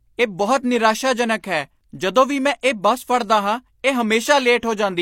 ਇਹ ਬਹੁਤ ਨਿਰਾਸ਼ਾਜਨਕ ਹੈ! ਜਦੋਂ ਵੀ ਮੈਂ ਇਹ ਬੱਸ ਫੜਦਾ ਹਾਂ, ਇਹ ਹਮੇਸ਼ਾ ਲੇਟ ਹੋ ਜਾਂਦੀ